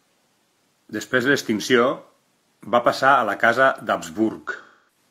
Després de l'extinció va passar a la casa d'Habsburg.